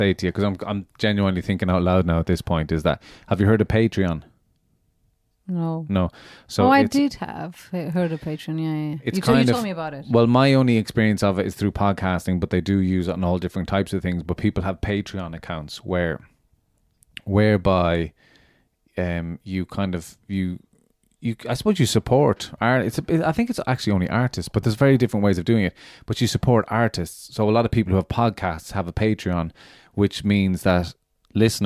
it to you because I'm I'm genuinely thinking out loud now at this point. Is that have you heard of Patreon? No. No. So oh, I did have heard of Patreon. Yeah, yeah. It's you, kind you told me about it. Well, my only experience of it is through podcasting, but they do use it on all different types of things. But people have Patreon accounts where, whereby, um, you kind of you you I suppose you support art. It's think it's actually only artists, but there's very different ways of doing it. But you support artists, so a lot of people who have podcasts have a Patreon, which means that listeners